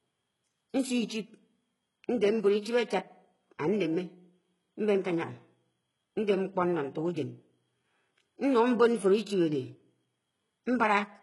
ñsie̱ íchíp ñded ńded m̄bo̱n íchib āchad ānemé m̄ben ñkeyám ńdep ǹkpo n̄no ńtokejen, ñnun m̄bon ñfod íchib ádɛ m̄balá